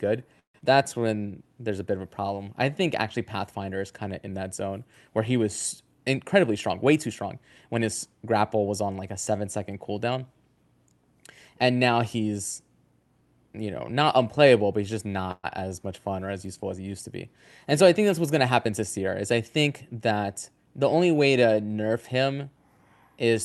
good, that's when there's a bit of a problem. I think actually Pathfinder is kind of in that zone where he was incredibly strong, way too strong, when his grapple was on like a seven second cooldown. And now he's, you know, not unplayable, but he's just not as much fun or as useful as he used to be. And so I think that's what's going to happen to Seer is I think that the only way to nerf him is